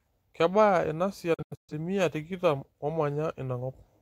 Kebaya ina sian silimia tikitam omanya inakop.